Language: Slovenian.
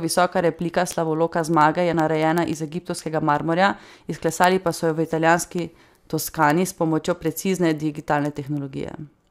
visoka replika slavoloka zmage je narejena iz egiptovskega marmorja, izklesali pa so jo v italijanski Toskani s pomočjo precizne digitalne tehnologije.